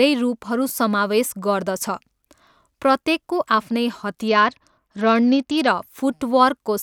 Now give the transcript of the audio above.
रूपहरू समावेश गर्दछ, प्रत्येकको आफ्नै हतियार, रणनीति र फुटवर्कको